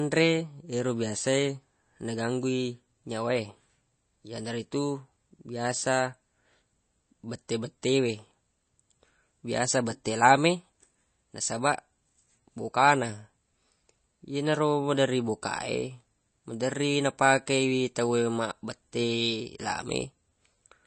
ero biasa e naganggu i nyawa e yanaritu biasa bette-bette we biasa bette lame nasabaq boka na yenaro maderri boka e maderri napake wi tawwe mabbette lame